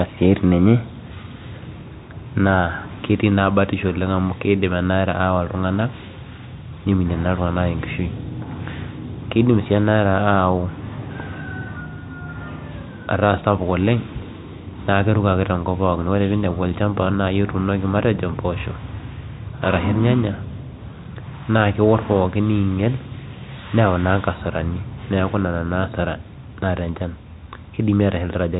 naa ketii na batisho amu keidi enaa re awa iltung'anak neiminie iltung'anak enkishui keidim sii enaare ataa sapuk oleng naa keruko ake tenkop pooki ore peinepu olchamba matejo otuunoki impoosho arashu irnyanya naa keor pookiin neinyial neeku nena naa asara naata enchan